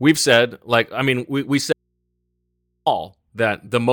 We've said, like I mean, we, we said fall that the most